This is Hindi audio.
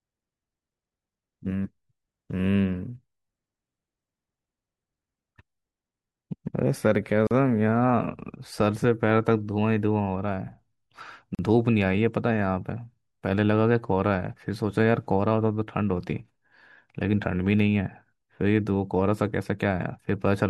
हम्म हम्म, अरे सरकेज़म यहाँ सर से पैर तक धुआं ही धुआं हो रहा है धूप नहीं आई है पता है यहाँ पे पहले लगा कि कोहरा है फिर सोचा यार कोहरा होता तो ठंड होती लेकिन ठंड भी नहीं है फिर ये धुआं कोहरा सा कैसा क्या आया फिर पता